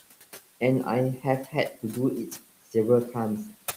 and I have had to do it several times